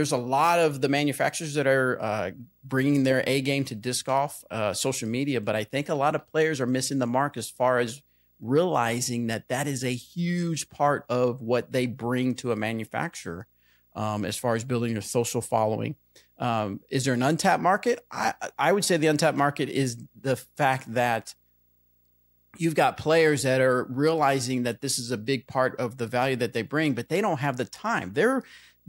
there's a lot of the manufacturers that are uh, bringing their A game to disc golf, uh, social media, but I think a lot of players are missing the mark as far as realizing that that is a huge part of what they bring to a manufacturer um, as far as building a social following. Um, is there an untapped market? I, I would say the untapped market is the fact that you've got players that are realizing that this is a big part of the value that they bring, but they don't have the time. They're